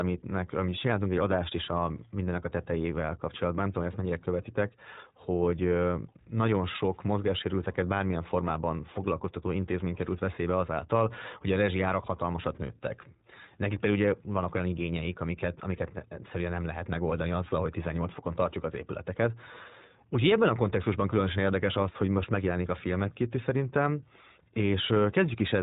amit amit csináltunk egy adást is a mindenek a tetejével kapcsolatban, nem tudom, hogy ezt mennyire követitek, hogy nagyon sok mozgássérülteket bármilyen formában foglalkoztató intézmény került veszélybe azáltal, hogy a árak hatalmasat nőttek. Nekik pedig ugye vannak olyan igényeik, amiket, amiket egyszerűen nem lehet megoldani azzal, hogy 18 fokon tartjuk az épületeket. Úgyhogy ebben a kontextusban különösen érdekes az, hogy most megjelenik a filmet Kitty szerintem, és kezdjük is